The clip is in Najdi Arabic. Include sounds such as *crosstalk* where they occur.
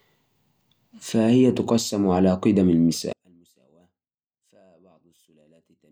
ودية وتحب الناس زي البرادور والبيجل *noise* بينما في سلالات